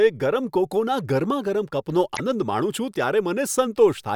ગરમ કોકોના ગરમાગરમ કપનો આનંદ માણું છું ત્યારે મને સંતોષ